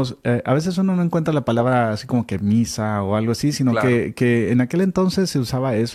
eh, a veces uno no encuentra la palabra así como que misa o algo así, sino que, que, en aquel entonces se usaba eso,